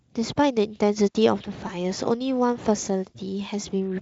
despite the intensity of the fires only one fatality has been